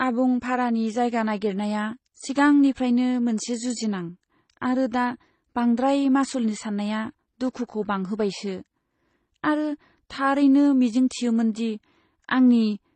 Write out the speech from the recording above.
आबुं भारानि जायगा नागिरनाया सिगांनिफ्रायनो मोनसे जुजिनां, आरो दा बांद्राय मासुलनि साननाया दुखुखौ बांहोबायसो। आं थारैनो मिजिं थियोमोन दि आंनि